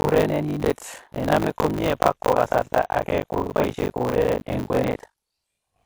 Urerenindet nename komnyebako kasarta ake kokiboisie koureren eng kwenet.